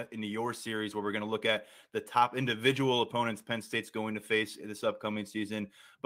into your series where we're going to look at the top individual opponents Penn State's going to face this upcoming season.